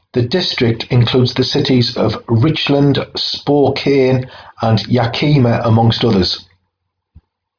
The district includes the cities of Richland, Spokane, and Yakima, amongst others.